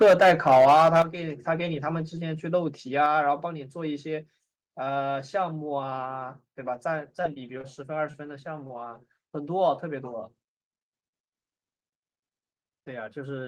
课代考啊，他给你他给你他们之前去漏题啊，然后帮你做一些呃项目啊，对吧？占占比，比如十分二十分的项目啊，很多，特别多。对呀，啊就